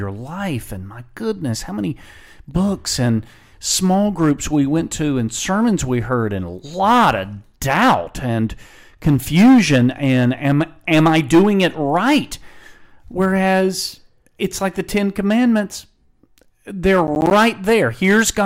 your life. And my goodness, how many books and small groups we went to and sermons we heard, and a lot of doubt and confusion and am, am I doing it right? Whereas it's like the Ten Commandments, they're right there. Here's